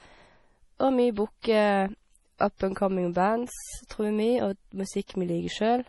Og vi booker up and coming bands, tror vi, og d musikk vi liker sjøl.